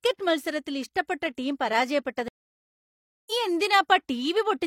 cricket മത്സരത്തിൽ ഇഷ്ടപ്പെട്ട team പരാജയപ്പെട്ടതിന് നീയെന്തിനാപ്പാ ടിവി